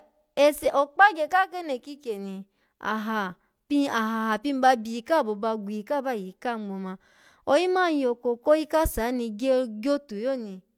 ese-okpagye kaha kene kikyeni aha- ahaha pin ba byiyika abo ba gwiyika ba yiyika ngmo ma oyi man yoko koyi ka saha ni gye-gyotu lo ni,